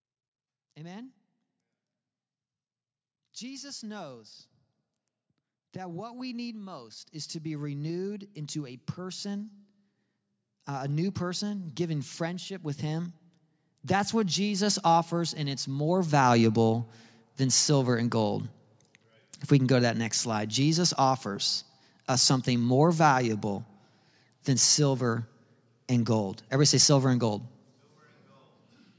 Amen? Jesus knows that what we need most is to be renewed into a person, uh, a new person, given friendship with Him. That's what Jesus offers, and it's more valuable than silver and gold. If we can go to that next slide, Jesus offers us something more valuable than silver and gold. Everybody say silver and gold.